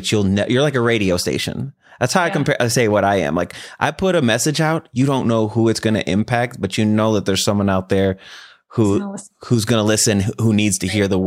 you'll ne- you're like a radio station. That's how yeah. I compare. I say what I am. Like I put a message out, you don't know who it's going to impact, but you know that there's someone out there who gonna who's going to listen, who needs to hear the